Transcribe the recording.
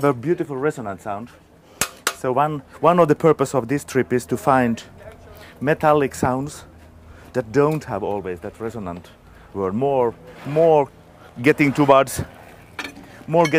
a beautiful resonant sound. So one, one of the purpose of this trip is to find metallic sounds that don't have always that resonant word. More, more getting towards, more